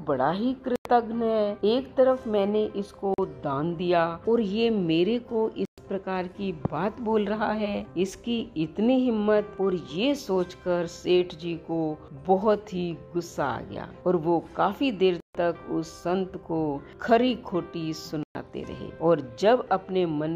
बड़ा ही कृतज्ञ है एक तरफ मैंने इसको दान दिया और ये मेरे को इस प्रकार की बात बोल रहा है इसकी इतनी हिम्मत और ये सोचकर सेठ जी को बहुत ही गुस्सा आ गया और वो काफी देर तक उस संत को खरी खोटी सुनाते रहे और जब अपने मन